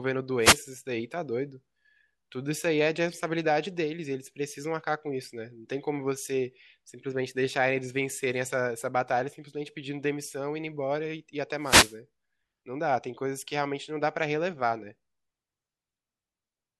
doenças, isso daí tá doido. Tudo isso aí é de responsabilidade deles, e eles precisam arcar com isso, né? Não tem como você simplesmente deixar eles vencerem essa, essa batalha simplesmente pedindo demissão, indo embora e, e até mais, né? Não dá, tem coisas que realmente não dá pra relevar, né?